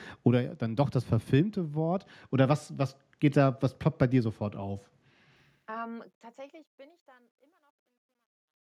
oder dann doch das verfilmte Wort? Oder was, was geht da, was ploppt bei dir sofort auf? Ähm, tatsächlich bin ich dann immer noch im Thema Schreiben